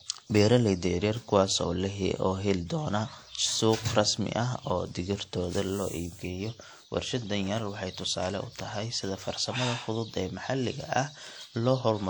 beeraleyda yaryar kuwaas oo heli doona suuq rasmi ah oo digirtooda loo iibgeeyo warshaddan yar waxay tusaale u tahay sida farsamada fudud ee maxalliga ah loo horumarin